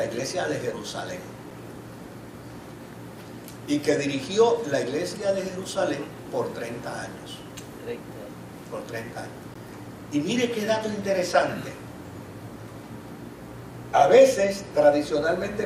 la iglesia de Jerusalén y que dirigió la iglesia de Jerusalén por 30 años. Por 30 años. Y mire qué dato interesante. A veces, tradicionalmente